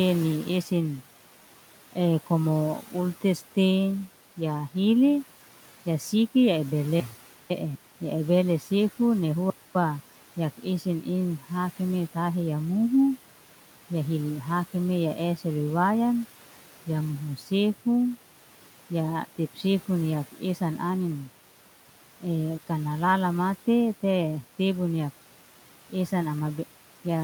ni esen. Ei kumo ultes tei ya hili, ya siki ya ebele'e, ya ebele sifun neihua yak isin inha hakeme ya muhu, ya hil hakeme ya eselew wayam, ya muhu sefu ya tep sefu'ni yak esan anin, ei kanalala mate te tebun yak esan am abe ya